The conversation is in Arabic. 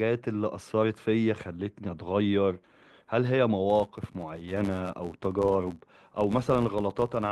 اللي أثرت فيا خلتني أتغير هل هي مواقف معينة أو تجارب أو مثلا غلطات أنا عملتها